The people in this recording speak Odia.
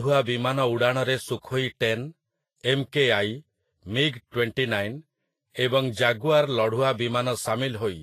ଲଢ଼ୁଆ ବିମାନ ଉଡ଼ାଣରେ Sukhoi ten, MKI., MiG twenty nine ଏବଂ ଜାଗୁଆର୍ ଲଢ଼ୁଆ ବିମାନ ସାମିଲ ହୋଇ